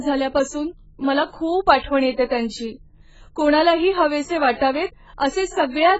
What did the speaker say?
झाल्यापासून मला खूप आठवण येते त्यांची. कोणालाही हवेसे वाटावेत असे सगळ्यात